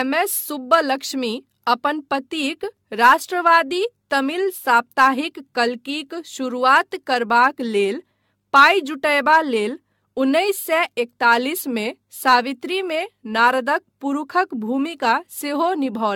MS Subbulakshmi अपन पतिक राष्ट्रवादी तमिल साप्ताहिक कल्कीक शुरुआत करबाक लेल पाइ जुटयबा लेल उन्नैस सए एकतालिस मे सावित्रीमे नारदक पुरुखक भूमिका सेहो